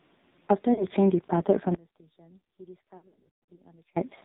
after train departed from the station he discovered the body on the tracks